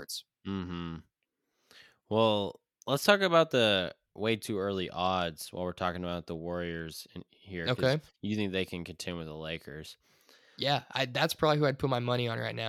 starts. Mm-hmm. Well, let's talk about the way too early odds while we're talking about the Warriors here. Okay. You think they can contend with the Lakers? Yeah, I, that's probably who I'd put my money on right now